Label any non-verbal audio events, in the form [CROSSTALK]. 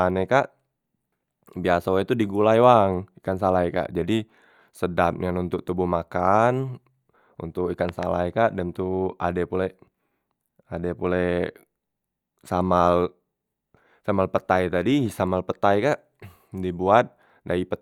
e kak biaso e tu di gulai wang ikan salai kak, jadi sedap nyan ontok toboh makan ontok ikan salai kak dem tu ade pulek ade pulek samal samal petai tadi samal petai kak [NOISE] diboat dayi